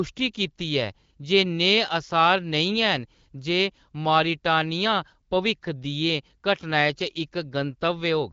पुश्टी कीती ऐ जे नेह् असार नेईं हैन जे मॉरिटानिया भविक्ख दियें घटनाएं च इक गंतव्य होग।